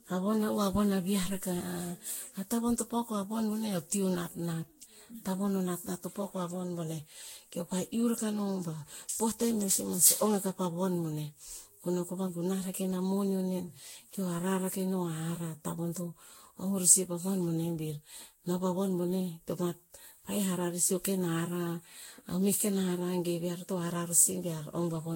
a von ah u ah von aviah rakah. a tavon to pok a von boneh o tii o natnat. Tavon o natnat ot pok a von boneh. Keo pa iu rakah no ba pah o tem eo sih mas ong rakah pah von boneh. Ko- ko vagunah rakah ina moneo nen. Keo hara rakah ino harah o tavon to ong reh sih pa von boneh bir no pah von boneh. pa'eh harah reh sih o ken harah, o meh ken harah gev ear to harah sih bear ong pa von